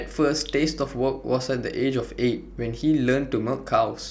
his first taste of work was at the age of eight when he learned to milk cows